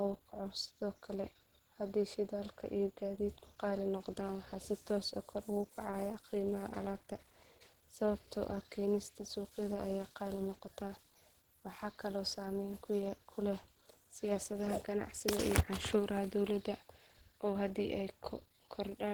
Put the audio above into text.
uu kaco. Sidoo kale haddii shidaalka iyo gaadiidku qaali noqdaan waxaa si toos ah kor ugu kacaya qiimaha alaabta sababtoo ah keenista suuqyada ayaa qaali noqota. Waxaa kaloo saameyn ku leh siyaasadda ganacsiga iyo canshuuraha dowladda oo haddii ay kordhaan